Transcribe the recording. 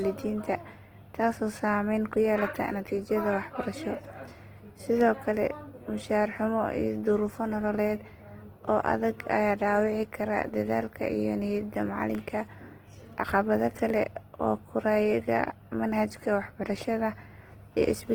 waalidiinta taasoo saameyn ku yeelata natiijada waxbarasho. Sidoo kale mushaar xumo iyo duruufo nololeed oo adag ayaa dhaawici kara dadaalka iyo niyadda macallinka. Caqabad kale waa kurayga manhajka waxbarashada iyo